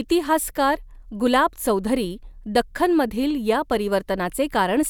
इतिहासकार गुलाब चौधरी दख्खनमधील या परिवर्तनाचे कारण